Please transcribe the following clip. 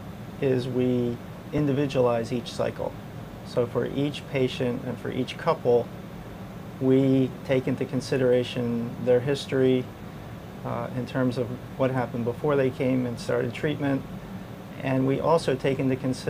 is we individualize each cycle. So for each patient and for each couple, we take into consideration their history uh, in terms of what happened before they came and started treatment. And we also take into